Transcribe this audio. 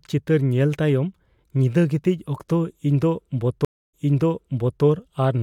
ᱪᱤᱛᱟᱹᱨ ᱧᱮᱞ ᱛᱟᱭᱚᱢ ᱧᱤᱫᱟᱹ ᱜᱤᱛᱤᱡ ᱚᱠᱛᱚ ᱤᱧ ᱫᱚ ᱵᱚᱛᱚᱨ ᱟᱨ